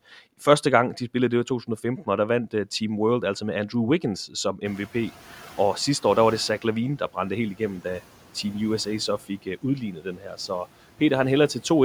Første gang de spillede det var 2015, og der vandt uh, Team World altså med Andrew Wiggins som MVP. Og sidste år der var det Zach Lavine, der brændte helt igennem, da Team USA så fik uh, udlignet den her. Så Peter han hælder til 2-1